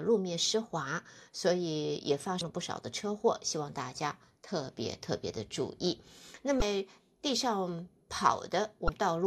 路面湿滑，所以也发了不少的车祸，希望大家特别特别的注意。那么在地上。跑的我们道